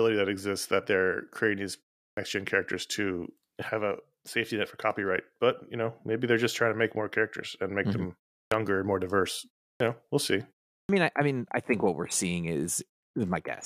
that exists that they're creating these next gen characters to have a safety net for copyright. But you know, maybe they're just trying to make more characters and make mm-hmm. them younger and more diverse. know, we'll see. mean, I, I mean, I think what we're seeing is is my guess.